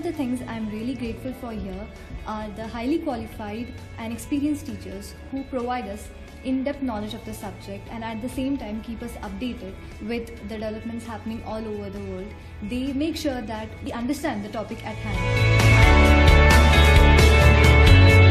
the things I'm really grateful for here are the highly qualified and experienced teachers who provide us in-depth knowledge of the subject and at the same time keep us updated with the developments happening all over the world. They make sure that we understand the topic at hand.